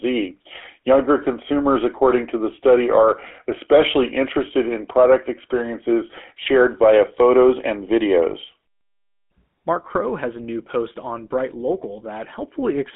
Z. Younger consumers, according to the study, are especially interested in product experiences shared via photos and videos. Mark Crow has a new post on Bright Local that helpfully